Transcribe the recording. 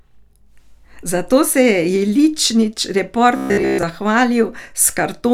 Zato se je Jeličnič Reporterju zahvalil s